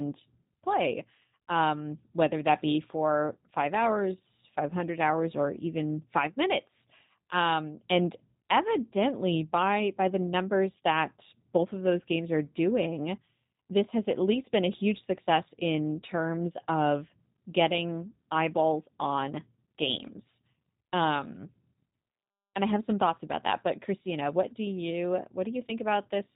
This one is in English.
play, um, whether that be for five hours, 500 hours, or even five minutes. Um, and evidently, by by the numbers that both of those games are doing, this has at least been a huge success in terms of getting eyeballs on games. Um, and I have some thoughts about that. But Christina, what do you what do you think about this